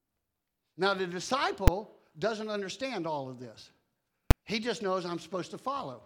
Now, the disciple doesn't understand all of this. He just knows I'm supposed to follow.